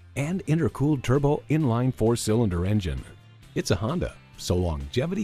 and intercooled turbo inline four-cylinder engine. It's a Honda, so longevity